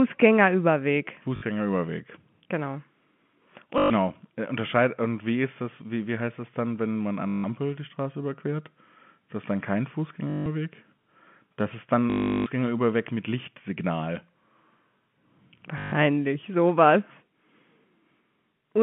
Fußgängerüberweg. Fußgängerüberweg. Genau. Und? Genau. Äh, unterscheid und wie ist das, wie, wie heißt das dann, wenn man an Ampel die Straße überquert? Ist das dann kein Fußgängerüberweg? Das ist dann Fußgängerüberweg mit Lichtsignal. Wahrscheinlich, sowas.